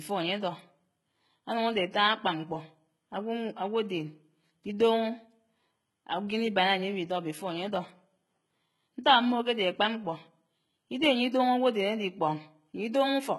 before áyé dó. Anuñ ádé átáá ákpán mkpó ágwodén íduñó ájén íbán áyé w'ídó before áyé dó. Ntáhá mmòhò kédé ákpá mkpó, ídéhé áy'íduñó ágwodén ádé íkpóñ, íduño ufók.